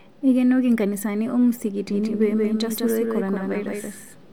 Eikenoki nkanisani o musikitini pee meitasuroi korinavirus